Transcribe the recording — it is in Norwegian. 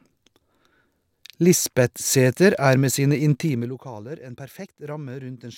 Lisbetsæter er med sine intime lokaler en perfekt ramme rundt en